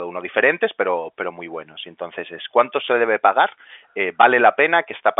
uno diferentes, pero, pero muy buenos. Entonces, es cuánto se debe pagar, eh, vale la pena que está